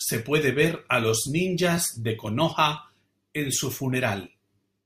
se puede ver a los ninjas de Konoha en su funeral.